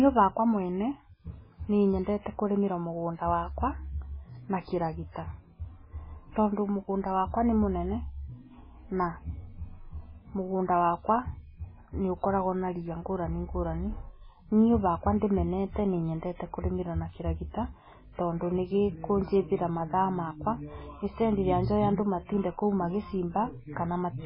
bakwa mwene nĩ nyendete kũrĩmĩra mũgũnda wakwa na kĩragita, tondũ mũgũnda wakwa nĩ mũnene na mũgũnda wakwa nĩ ũkoragwo na ria ngũrani ngũrani. Niĩ bakwa ndimenete nĩ nyendete kũrĩmĩrea na kĩragita tondũ nĩgĩkũnjĩbĩra mathaa makwa instead ya njoe andũ matinde kũu magĩcimba kana